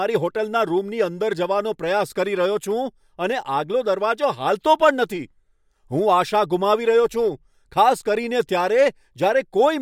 મારી હોટલના રૂમની અંદર જવાનો પ્રયાસ કરી રહ્યો છું અને આગલો દરવાજો હાલતો પણ નથી! હું આશા ગુમાવી રહ્યો છું, ખાસ કરીને ત્યારે, જ્યારે કોઈ